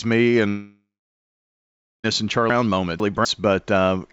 me and Linus and Charlie Brown moments but uh,